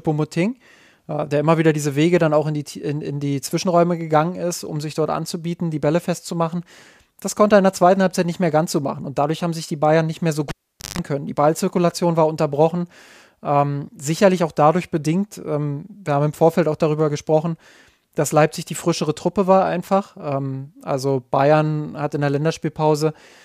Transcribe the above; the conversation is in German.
Choupo-Moting, äh, der immer wieder diese Wege dann auch in die, in, in die Zwischenräume gegangen ist, um sich dort anzubieten, die Bälle festzumachen. Das konnte er in der zweiten Halbzeit nicht mehr ganz so machen. Und dadurch haben sich die Bayern nicht mehr so können. Die Ballzirkulation war unterbrochen. Ähm, sicherlich auch dadurch bedingt, ähm, wir haben im Vorfeld auch darüber gesprochen, dass Leipzig die frischere Truppe war einfach. Ähm, also Bayern hat in der Länderspielpause